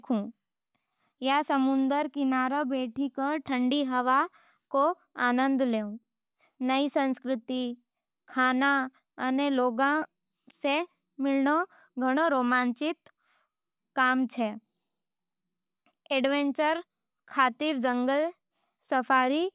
देखूं, या समुंदर किनारे बैसके ठंडी हवा को आनंद लूं। नई संस्कृति, खाना अने लोगां सै मिलणो घणो रोमांचक छे। एडवेंचर खातर जंगल सफारी या